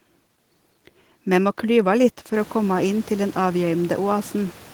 Me må klyva litt for å komma inn til den avgøymde oasen.